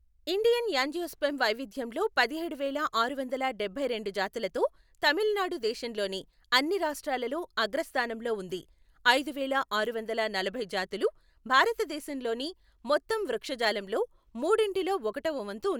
Indian angiosperm వైవిధ్యంలో పదిహేడు వేల ఆరు వందల డబ్బై రెండు జాతులతో తమిళనాడు దేశంలోని అన్ని రాష్ట్రాలలో అగ్రస్థానంలో ఉంది, ఐదువేల ఆరు వందల నలభై జాతులు భారతదేశంలోని మొత్తం వృక్షజాలంలో మూడింటిలో ఒకటవ వంతు